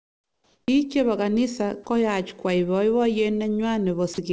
Bik chebo kanisa koyaach kwai boiboyet nenywa nebo siket